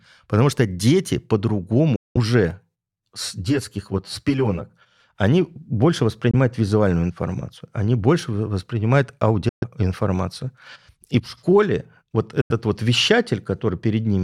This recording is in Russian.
Потому что дети по-другому уже с детских вот с пеленок, они больше воспринимают визуальную информацию, они больше воспринимают аудиоинформацию. И в школе вот этот вот вещатель, который перед ними